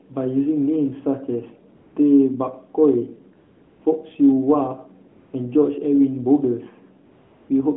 by using names such as Tay Bak Koi Fock Siew Wah and George Edwin Bogaars we hope